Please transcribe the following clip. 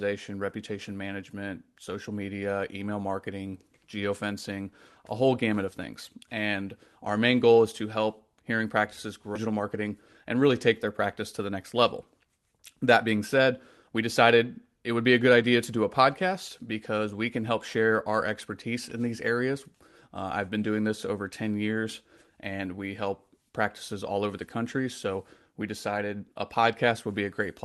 optimization, reputation management, social media, email marketing, geofencing, a whole gamut of things. And our main goal is to help hearing practices grow digital marketing and really take their practice to the next level. That being said, we decided it would be a good idea to do a podcast because we can help share our expertise in these areas. Uh, I've been doing this over 10 years and we help practices all over the country. So we decided a podcast would be a great